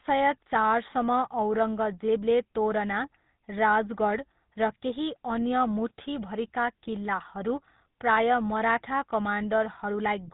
सय चारसम्म, औरङ्गजेबले तोरना, राजगढ र केही अन्य मुट्ठीभरिका किल्लाहरू प्रायः मराठा कमान्डरहरूलाई